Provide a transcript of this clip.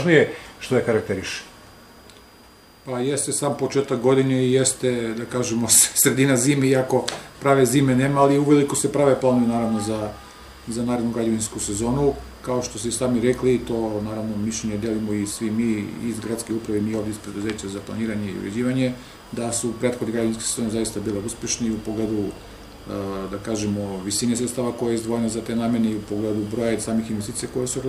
što je karakteriše. Pa jeste sam početak godine i jeste, da kažemo, sredina zime, iako prave zime nema, ali uveliko se prave planove naravno za za narednu građevinsku sezonu. Kao što ste sami rekli, to naravno mišljenje delimo i svi mi iz gradske uprave, mi ovdje iz preduzeća za planiranje i uređivanje, da su prethodne građevinske sezone zaista bile uspešni u pogledu e, da kažemo, visine sredstava koja je izdvojena za te namene i u pogledu broja samih investicija koje su